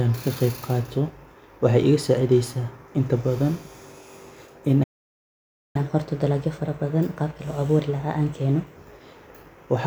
kaqebqato waxay iga sacideysa inta badhan inan horta dalagyo badhan qabki loo aburi lahay an keno, waxay